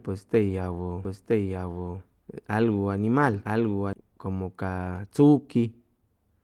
pues tejiajwʉ algu animal como ca tzuqui,